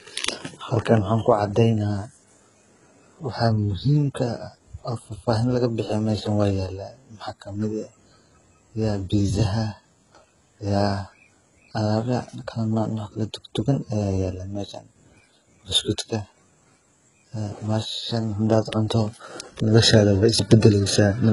Halka waxan ku cadeynaya cuntada oo fafahin laga bixiya oo pizaa ah Cuntadu waa mid ka mid ah waxyaabaha ugu muhiimsan ee